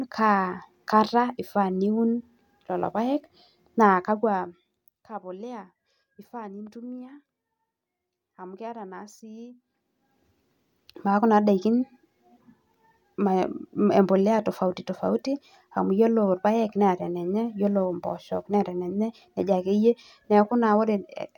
kaa kata ifaa niun lelo paek naa kakwa, kaa polea ifaa nintumia amu keata naa sii kuna daiki mbolea tofauti tofauti amu iyiolo irpaek neeta enenye, iyiolo mboosho neeta enenye, neija akeyie. Neeku naa ore